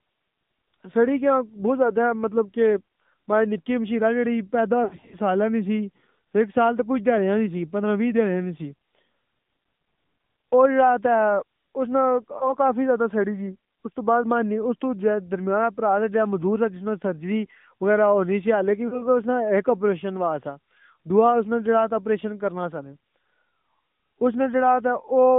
سڑی گیاں بہت زیادہ مطلب کہ ماڑی نکی ہم شیرا جیڑی پیدا ہوئی سی، سالا نی سی، ایک سال تے کچہ تیڑیاں نی سی۔ پندرہ وی تھیلیاں نی سی۔ او جیڑا تے کافی زیادہ سڑی گئی۔ اس دو بعد ماڑی، اس دو بعد درمیان پرا زا جیڑا معزور زا، جس نی سرجری وغیرہ ہونی سی۔ حلاں کی اسنا ہیک آپریشن ہوا سا، دوا جیڑا اسنا حلیں ہیک آپریشن کرنا سا حلیں۔ او